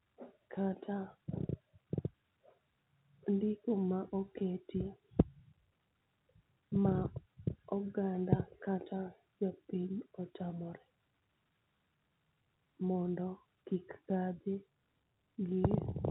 kata ndiko ma oketi ma oganda kata jopiny otamore mondo kik kadhi gi